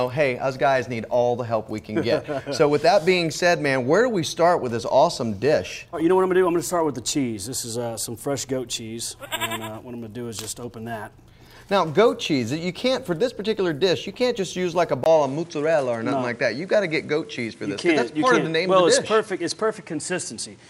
hey, us guys need all the help we can get. so with that being said, man, where do we start with this awesome dish? you know what I'm gonna do? I'm gonna start with the cheese. This is uh, some fresh goat cheese, and uh, what I'm gonna do is just open that. Now, goat cheese, you can't, for this particular dish, you can't just use like a ball of mozzarella or nothing no. like that. You've got to get goat cheese for this. You that's part of the name well, of the dish. Well, it's perfect, it's perfect consistency